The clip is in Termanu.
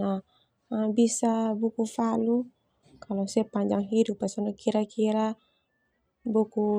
na bisa buku falu sepanjang hidup kira-kira buku